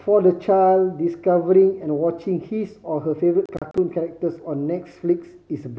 for the child discovering and watching his or her favourite cartoon characters on Netflix is a